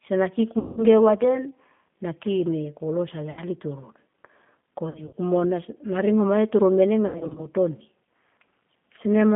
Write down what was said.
sona ki kulienge au vaden na ki kolos au yali toron koyu sona ringo mayo toro mene nga yo mo